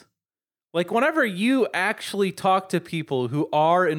like whenever you actually talk to people who are